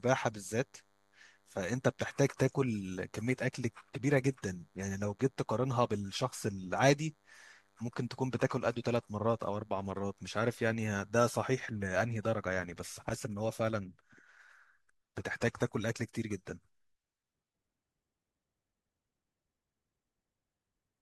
السباحة بالذات فانت بتحتاج تاكل كميه اكل كبيره جدا يعني لو جيت تقارنها بالشخص العادي ممكن تكون بتاكل قده ثلاث مرات او اربع مرات مش عارف يعني ده صحيح لانهي درجه يعني بس حاسس ان هو فعلا بتحتاج تاكل اكل كتير جدا